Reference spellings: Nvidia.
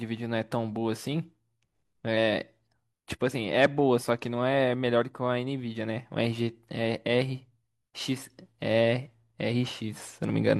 vídeo não é tão boa assim. É. Tipo assim, é boa, só que não é melhor que a Nvidia, né? O RG, é, RX, é R x se eu não me engano.